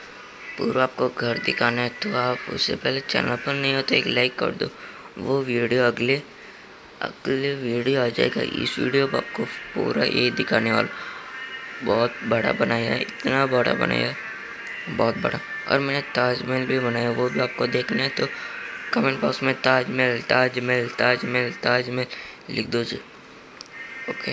पूरा आपको घर दिखाना है तो आप उससे पहले चैनल पर नहीं हो तो एक लाइक कर दो वो वीडियो अगले अगले वीडियो आ जाएगा इस वीडियो पर आपको पूरा ये दिखाने वाला बहुत बड़ा बनाया है इतना बड़ा बनाया है बहुत बड़ा और मैंने ताजमहल भी बनाया वो भी आपको देखना है तो कमेंट बॉक्स में ताजमहल ताजमहल ताजमहल ताजमहल लिख दो जी ओके